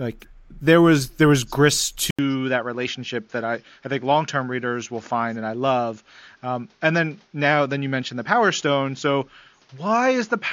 like there was there was grist to that relationship that I I think long term readers will find and I love. Um, and then now then you mentioned the Power Stone. So why is the